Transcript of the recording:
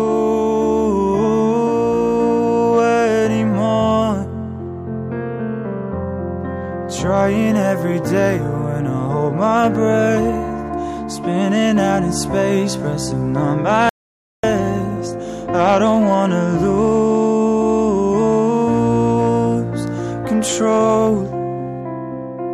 Trying every day when I hold my breath Spinning out in space, pressing on my chest I don't wanna lose control